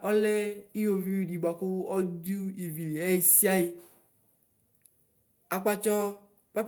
ɔlɛ ɩwovɩʋ dɩ bʋakʋ ɔdʋ ivili ɛyɩ sɩayɩ akpatsɔ bʋapɛ